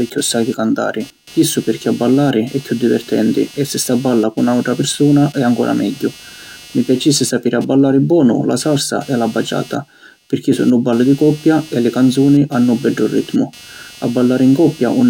chiossai di cantari. Chissu pirchì abballari è chiù divertenti e si s’abballa cu na autra pirsuna e ancora megghiu. Mi piacissi sapiri abballari bonu la Salsa e la Bachata, pirchì sunnu balli di coppia e li canzuni hannu un beddu ritmu. Abballari in coppia ‘un